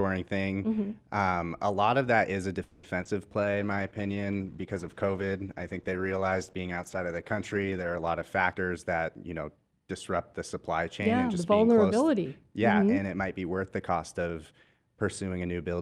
thing. Mm-hmm. Um, a lot of that is a defensive play, in my opinion, because of COVID. I think they realized being outside of the country, there are a lot of factors that you know disrupt the supply chain yeah, and just the vulnerability. Close. Yeah, mm-hmm. and it might be worth the cost of pursuing a new building